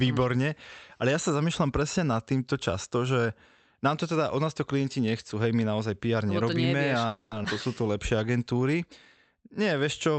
Výborne. Ale ja sa zamýšľam presne nad týmto často, že nám to teda, od nás to klienti nechcú, hej, my naozaj PR lebo nerobíme a na to sú to lepšie agentúry. Nie, vieš čo,